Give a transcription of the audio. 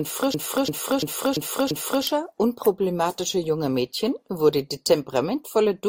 frischer, unproblematischer junger Mädchen wurde die temperamentvolle